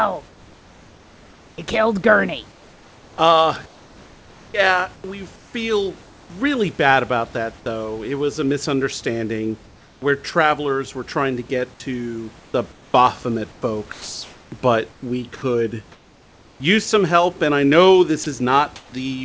you killed Gurney." Uh yeah, we feel really bad about that though. It was a misunderstanding. where travelers, were trying to get to the Baphomet folks, but we could use some help. And I know this is not the